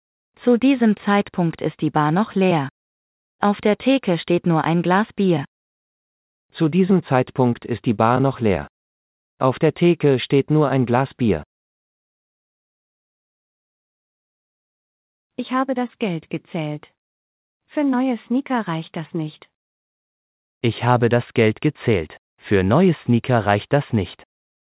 Zu diesem Zeitpunkt ist die Bar noch leer. Auf der Theke steht nur ein Glas Bier. Zu diesem Zeitpunkt ist die Bar noch leer. Auf der Theke steht nur ein Glas Bier. Ich habe das Geld gezählt. Für neue Sneaker reicht das nicht. Ich habe das Geld gezählt. Für neue Sneaker reicht das nicht.